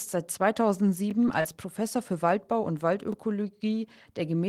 ist seit 2007 als Professor für Waldbau und Waldökologie der